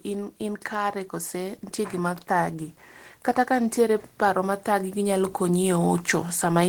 ka in kare kose nitie gima thagi. kata ka nitie paro mathagi ginyalo konyi ehocho sama inie